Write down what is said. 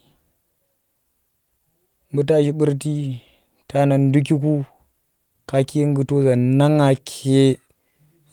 buta shi burti yang ndukuki kaku ngguto za na nge ke